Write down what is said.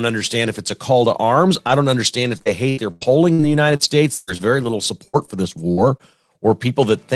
understand if it's a call to arms. I don't understand if they hate their polling in the United States. There is very little support for this war or people that think